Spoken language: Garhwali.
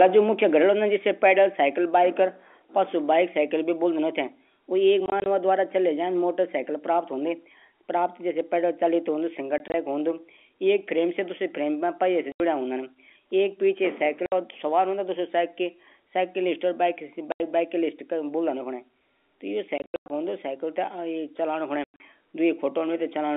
लाइट बटन एक सरल और प्रभावी उपकरण जू हमथै लाइट बल्ब थै खुन और बंद कन मा मदद